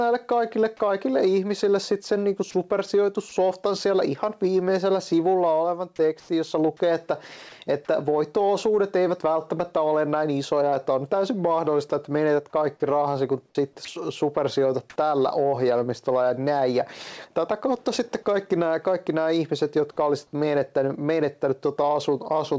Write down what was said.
näille kaikille, kaikille ihmisille sitten sen niin kuin supersijoitussoftan siellä ihan viimeisellä sivulla olevan teksti, jossa lukee, että, että voitto-osuudet eivät välttämättä ole näin isoja, että on täysin mahdollista, että menetät kaikki rahasi, kun sitten supersijoitat tällä ohjelmistolla ja näin. Ja tätä kautta sitten kaikki nämä, kaikki nämä ihmiset, jotka olisivat menettänyt, menettänyt tuota asun,